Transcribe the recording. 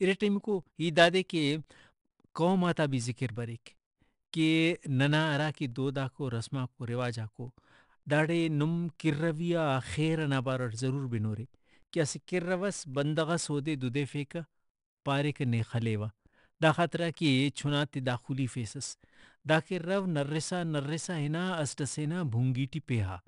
ارٹمیکو ہیت دادے کہ قوماتا بھی زکر بریک کہ ننا ہراکہ دوداکو رسماکو رواجاکو داڑے نم کرۤوی آ خیر ئنا باروٹ ضرور بنورے کہ اسہ کِرۤو ئس بندغس اودے دُودیفیکہ پاریکہ نے خلیوہ دا خاطراکہ چُھناتے دا خُلیفیسس دا کِرۤو نرۤسا نرۤسا ہنا اسٹ اسے نا بُھنگی ٹی پیہا